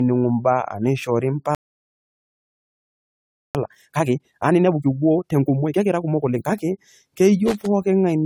ibaa nishoori mpala. kake eya ninepu kipuo tenkumoi. kekira kumok oleng kake keyieu, pookingae